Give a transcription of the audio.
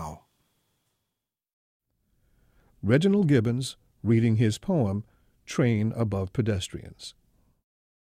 Reginald Gibbons reading his poem, Train Above Pedestrians.